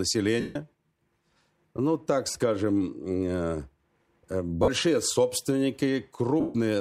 населения, ну, так скажем, э, э, большие собственники, крупные,